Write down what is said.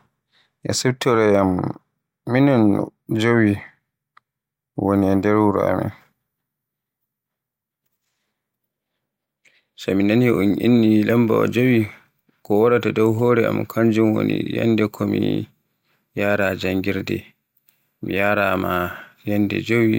e siforoyam, minon jowi woni nder wuro amin, so mi ninani un inni lambaawa jowi ko waraata dow hore am kanjum woni ñyalde ko mi yaara janngirde. Mi yaara ma ñyalde jowi